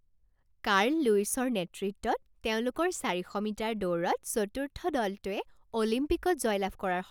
Carl লুইছৰ নেতৃত্বত তেওঁলোকৰ চাৰিশ মিটাৰ দৌৰত চতুৰ্থ দলটোৱে অলিম্পিকত জয়লাভ কৰাৰ